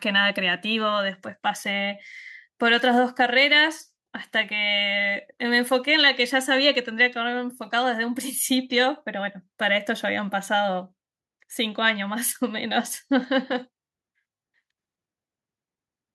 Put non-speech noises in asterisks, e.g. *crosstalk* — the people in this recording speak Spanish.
que nada creativo. Después pasé por otras dos carreras hasta que me enfoqué en la que ya sabía que tendría que haberme enfocado desde un *laughs* principio, pero bueno, para esto ya habían pasado cinco años más o menos. *laughs*